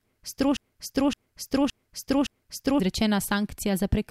Stroške izrečena sankcija za